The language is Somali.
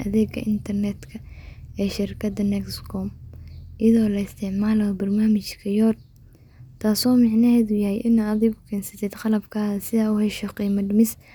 adeega intarneetka ee shirkadda Nexkom, iyadhoo la isticmaaloo barnaamijka Yoop. Taasoo micnaheedu yaay inaad adhigo keensatid qalabka aad si awheysho qiimad mis